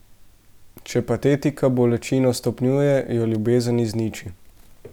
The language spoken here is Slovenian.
Če patetika bolečino stopnjuje, jo ljubezen izniči.